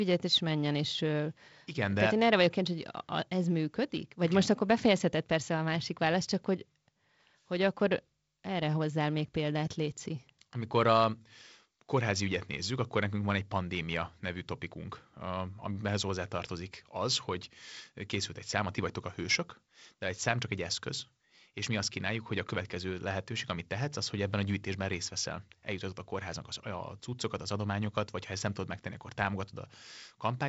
szívügyet, és menjen, és... Igen, de... Tehát én erre vagyok kérdés, hogy ez működik? Vagy most akkor befejezheted persze a másik választ, csak hogy, hogy akkor erre hozzál még példát, Léci. Amikor a kórházi ügyet nézzük, akkor nekünk van egy pandémia nevű topikunk, amihez tartozik, az, hogy készült egy szám, a ti vagytok a hősök, de egy szám csak egy eszköz, és mi azt kínáljuk, hogy a következő lehetőség, amit tehetsz, az, hogy ebben a gyűjtésben részt veszel. Eljutatod a kórháznak az, a cuccokat, az adományokat, vagy ha ezt nem tudod megtenni, akkor támogatod a